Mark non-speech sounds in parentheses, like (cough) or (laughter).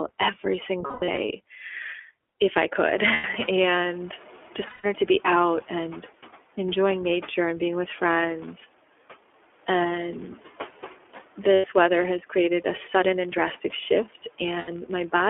every single day if I could, (laughs) and just wanted to be out and enjoying nature and being with friends. And this weather has created a sudden and drastic shift, and my body